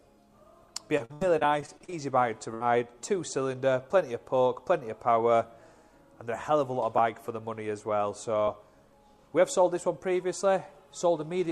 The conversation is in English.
But yeah, really nice, easy bike to ride, two cylinder, plenty of torque, plenty of power, and a hell of a lot of bike for the money as well. So we have sold this one previously, sold immediately